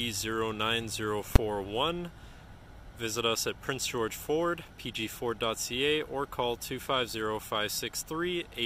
GB09041. Visit us at Prince George Ford, pgford.ca, or call 250 563